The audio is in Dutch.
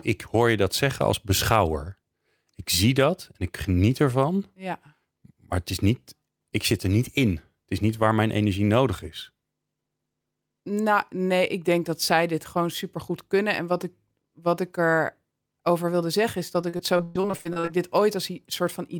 ik hoor je dat zeggen als beschouwer. Ik zie dat en ik geniet ervan. Ja. Maar het is niet, ik zit er niet in. Het is niet waar mijn energie nodig is. Nou, nee, ik denk dat zij dit gewoon supergoed kunnen. En wat ik, wat ik er over wilde zeggen, is dat ik het zo bijzonder vind dat ik dit ooit als een soort van